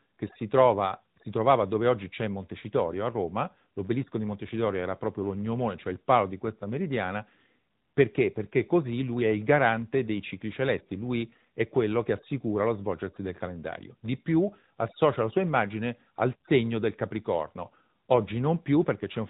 che si, trova, si trovava dove oggi c'è Montecitorio, a Roma. L'obelisco di Montecitorio era proprio l'ognomone, cioè il palo di questa meridiana. Perché? Perché così lui è il garante dei cicli celesti, lui è quello che assicura lo svolgersi del calendario. Di più associa la sua immagine al segno del Capricorno. Oggi non più perché c'è un